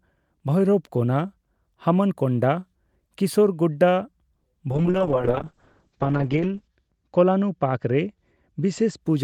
ᱵᱷᱳᱭᱨᱚᱵᱠᱳᱱᱟ, ᱦᱟᱱᱚᱢᱠᱳᱱᱰᱟ, ᱠᱤᱥᱚᱨᱜᱩᱰᱰᱟ, ᱵᱷᱮᱢᱩᱞᱟᱣᱟᱲᱟ, ᱯᱟᱱᱟᱜᱚᱞ, ᱠᱳᱞᱟᱱᱩᱯᱟᱠ ᱨᱮ ᱵᱤᱥᱮᱥ ᱯᱩᱡᱟᱹ